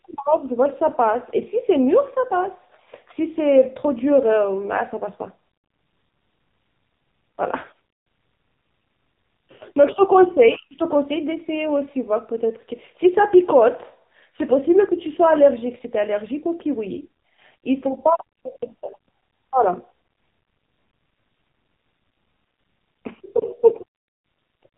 je sors, je vois si ça passe. Et si c'est mûr, ça passe. Si c'est trop dur, euh, ah, ça passe pas. Voilà. Donc, je te conseille, je te conseille d'essayer aussi, voir peut-être. que tu- Si ça picote, c'est possible que tu sois allergique. Si tu es allergique au kiwi, il faut pas. Voilà.